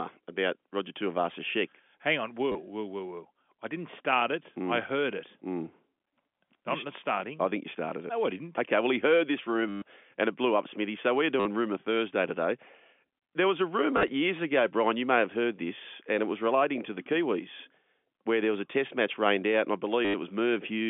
about Roger Tuivasa-Sheck. Hang on, whoa, whoa, whoa, whoa! I didn't start it. Mm. I heard it. Mm. I'm not starting. I think you started it. No, I didn't. Okay, well, he heard this rumour and it blew up, Smithy. So we're doing Rumour Thursday today. There was a rumour years ago, Brian, you may have heard this, and it was relating to the Kiwis, where there was a test match rained out, and I believe it was Merv Hughes,